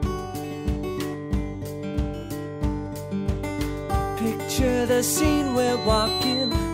scene we're walking